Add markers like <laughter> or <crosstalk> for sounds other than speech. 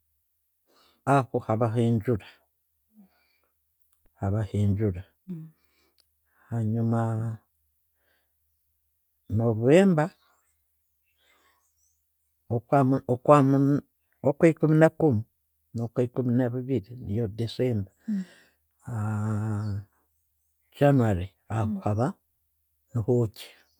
aho abayo enjuura, abayo enjuura Hanjuma, November, okwamun, okwekuumi nakuumu no kwekuumi nabiibiri, niyo December <hesitation> january, aba nahokya